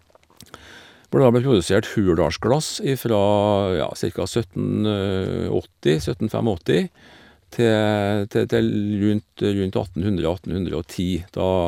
Hvor det da ble produsert Hurdalsglass ifra, ja, cirka søttenåtti, søtten fem og åtti, te te til rundt rundt atten hundre, atten hundre og ti, da